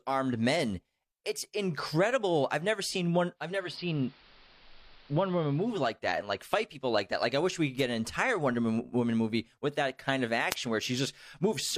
armed men. It's incredible. I've never seen one I've never seen Wonder Woman movie like that and like fight people like that. Like I wish we could get an entire Wonder Woman movie with that kind of action where she just moves so